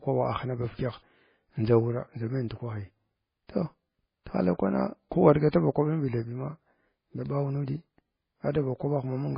kurabagha a hina bavdyəgh ndʒa wura ndʒa mai ndukwahi toh tihala kwana ku war gata ba twaɓin bi thabi ma daɓara nuudi aɗba